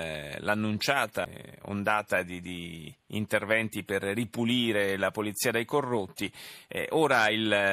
eh, l'annunciata eh, ondata di, di interventi per ripulire la polizia dai corrotti. Eh, ora il, eh,